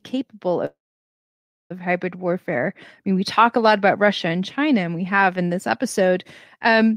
capable of hybrid warfare? I mean, we talk a lot about Russia and China, and we have in this episode. Um,